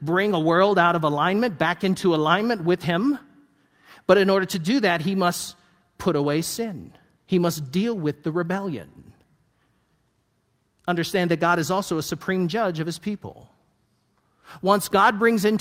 bring a world out of alignment back into alignment with him. But in order to do that, he must put away sin, he must deal with the rebellion. Understand that God is also a supreme judge of his people. Once God brings into